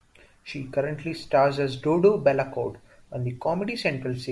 She currently stars as Dodo Bellacourt on the Comedy Central